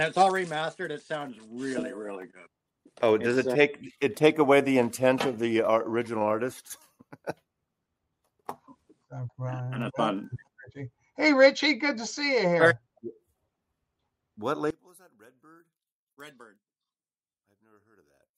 it's all remastered. It sounds really really good. Oh, does it's, it take uh, it take away the intent of the original artist? And I Hey, Richie, good to see you here. What label is that? Redbird? Redbird. I've never heard of that.